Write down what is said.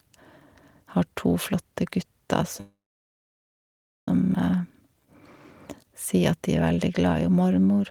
Har to flotte gutter som sier at de er veldig glad i hun mormor,